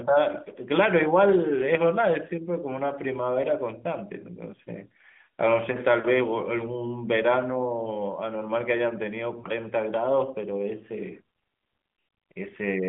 está, claro, igual es verdad, es siempre como una primavera constante, ¿no? Entonces, a no ser tal vez o- algún verano anormal que hayan tenido 40 grados, pero ese, ese